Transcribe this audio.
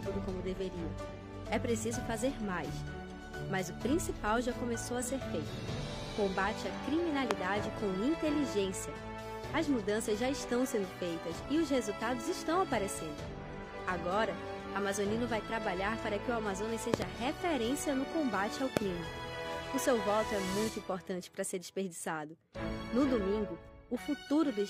tudo como deveria. É preciso fazer mais. Mas o principal já começou a ser feito. Combate à criminalidade com inteligência. As mudanças já estão sendo feitas e os resultados estão aparecendo. Agora, Amazonino vai trabalhar para que o Amazonas seja referência no combate ao crime. O seu voto é muito importante para ser desperdiçado. No domingo, o futuro do